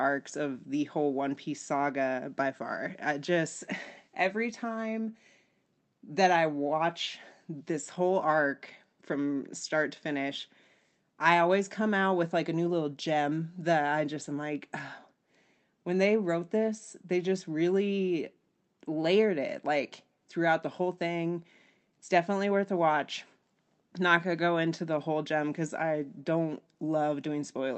arcs of the whole One Piece saga by far. I just every time that I watch this whole arc, from start to finish, I always come out with like a new little gem that I just am like, oh. when they wrote this, they just really layered it like throughout the whole thing. It's definitely worth a watch. Not gonna go into the whole gem because I don't love doing spoilers.